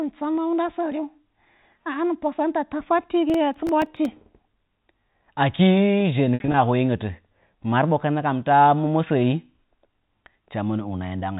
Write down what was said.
tsəməu nɗə sərɨngu ə hɨm pwəəntə kəstɨgɨye yə tsɨɓwəttɨ, əllɨ zhəəməkɨnə hoɨngəte, mərɨ ɓokən nəkəm to mumosənɨ, hɨche monə unəɨ